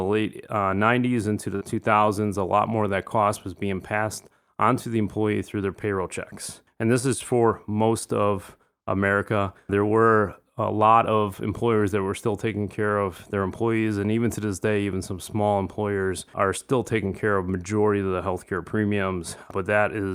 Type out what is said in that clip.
late uh, 90s into the 2000s, a lot more of that cost was being passed onto the employee through their payroll checks. And this is for most of America. There were a lot of employers that were still taking care of their employees and even to this day even some small employers are still taking care of majority of the healthcare premiums but that is